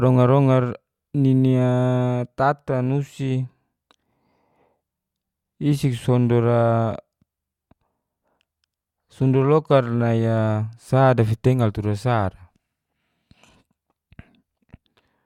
tarongar rongar nini a tata nusi isi sondor a sondor lokar a nai a sa dafitengal tura sa ra,